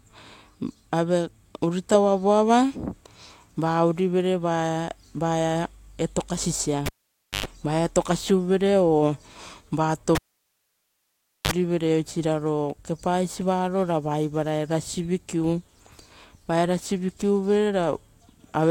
ave uritaua voava va ourivere vaia etokasisa. Vaia etokasiuvere or va tovo, tovotovorivere oisiraro kepa isivaro ra va ivaraia rasi vikiu, vaia rasi- vikiuvere